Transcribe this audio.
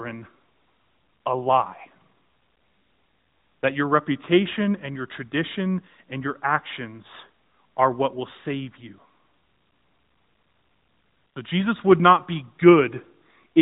a lie. That your reputation and your tradition and your actions are what will save you. So Jesus would not be good